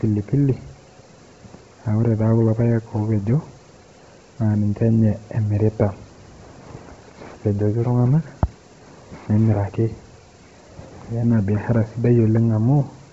pilipili, ah ore taa kulo paek opejo, naa ninche nye emirita. Apejoki iltung'anak, nemiraki. Na biashara sidai oleng amu,